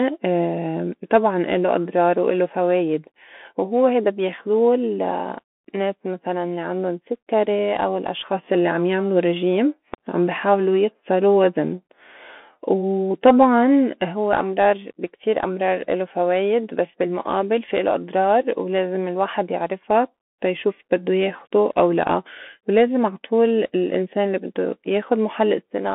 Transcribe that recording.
طبعاً الو اضرار والو فوايد. وهوّ هيدا بياخدو ال- النّاس مسلاً لي عندُن سكّري، أو الأشخاص اللّي عم يعمله ريجيم وعم بي حاولوا يخسروا وزن. وطبعاً هوّ أمرار بي كتير أمرار الو فوايد بس بالمُئابل في الو أضرار ولازم الواحد يعرفا تا يشوف بدّو ياخدو أو لأ. ولازم عا طول ال- الإنسان الّي بدّو ياخُد مُحلّي اصطناعي